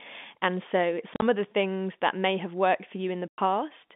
And so, some of the things that may have worked for you in the past,